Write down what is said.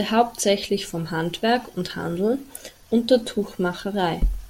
hauptsächlich vom Handwerk und Handel und der Tuchmacherei.